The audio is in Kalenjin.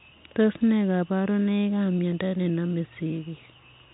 Tos nee kabarunoik ap miondo nenomee sigilk ak